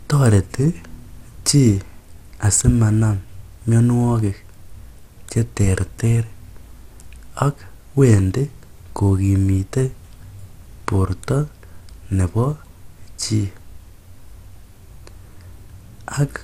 toreti chii asimanam mionwokik cheterter ak wendi kokimite borto nebo chii, ak